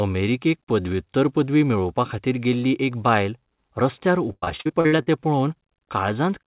अमेरीकेक पदव्युत्तर पदवी मेळोवपा खातीर गेल्ली एक बायल रस्त्यार उपाशी पडल्या तें पळोवन काळजांत